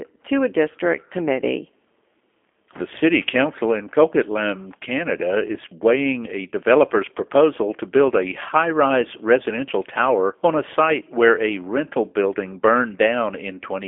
to a district committee. The City Council in Coquitlam, Canada is weighing a developer's proposal to build a high rise residential tower on a site where a rental building burned down in